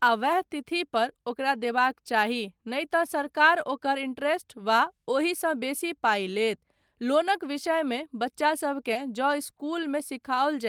आ वैह तिथि पर ओकरा देबाक चाही नहि तँ सरकार ओकर इन्टरेस्ट वा ओहिसँ बेसी पाइ लैत, लोनक विषयमे बच्चासबकेँ जँ इस्कूलमे सीखाओल